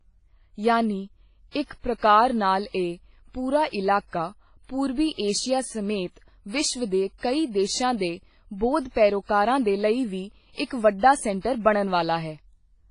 ਯਾਨੀ ਇੱਕ ਪ੍ਰਕਾਰ ਨਾਲਇਹ ਪੂਰਾ ਇਲਾਕਾ ਪੂਰਬੀ ਏਸ਼ੀਆ ਸਮੇਤ ਵਿਸ਼ਵ ਦੇ ਕਈ ਦੇਸ਼ਾਂ ਦੇ ਬੌਧ ਪੈਰੋਕਾਰਾਂ ਦੇ ਲਈ ਵੀ ਇੱਕ ਵੱਡਾ ਸੈਂਟਰ ਬਣਨ ਵਾਲਾ ਹੈ।